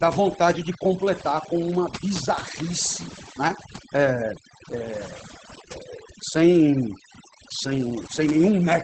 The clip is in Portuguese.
dá vontade de completar com uma bizarrice, né? É, é, é sem, sem, sem nenhum